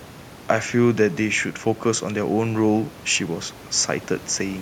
I feel that they should focus on their own role she was cited saying